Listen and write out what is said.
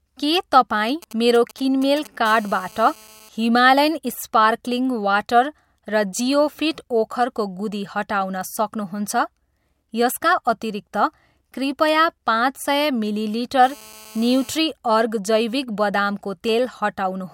के तपाईँ मेरो किनमेल कार्टबाट हिमालयन स्पार्कलिङ वाटर र जिओफिट ओखरको गुदी हटाउन सक्नुहुन्छ? यसका अतिरिक्त, कृपया पाँच सय मिलिलिटर न्युट्रिअर्ग जैविक बदामको तेल हटाउनुहोस्।